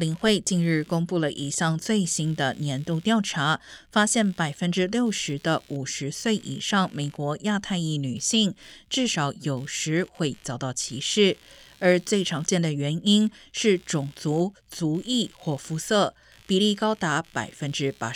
龄会近日公布了一项最新的年度调查，发现百分之六十的五十岁以上美国亚太裔女性至少有时会遭到歧视，而最常见的原因是种族、族裔或肤色，比例高达百分之八